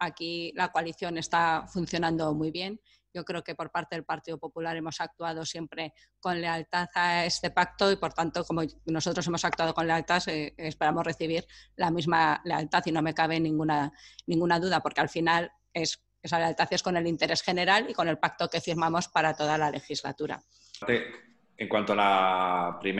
aquí la coalición está funcionando muy bien. Yo creo que por parte del Partido Popular hemos actuado siempre con lealtad a este pacto y, por tanto, como nosotros hemos actuado con lealtad, eh, esperamos recibir la misma lealtad y no me cabe ninguna, ninguna duda, porque al final esa lealtad es con el interés general y con el pacto que firmamos para toda la legislatura. En cuanto a la